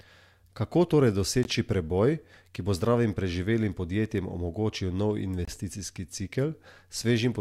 Kako torej doseči preboj, ki bo zdravim preživelim podjetjem omogočil nov investicijski cikel, svežim